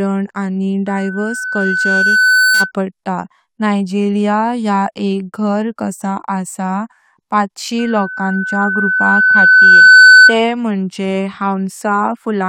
आणि diverse culture, सापडता। Nigeria या एक घर कस अस पाच लोकांच्या ग्रूपा खातीर। ते मुणजे हौसा-फुलानी,